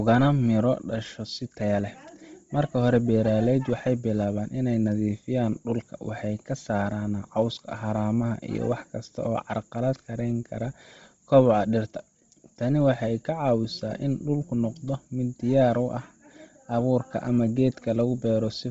ugana miro dhasho si tayo leh. Marka hore, beeraleydu waxay bilaabaan in ay nadiifiyaan dhulka waxay ka saaraan cawska, haramaha, iyo wax kasta oo carqaladeyn kara kobaca dhirta. Tani waxay ka caawisaa in dhulku noqdo mid diyaar u ah in abuurka ama geedka lagu beero si